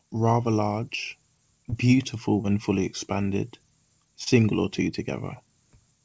rather large, beautiful when fully expanded, single or two together.